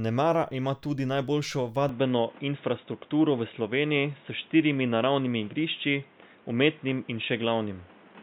Nemara ima tudi najboljšo vadbeno infrastrukturo v Sloveniji s štirimi naravnimi igrišči, umetnim in še glavnim.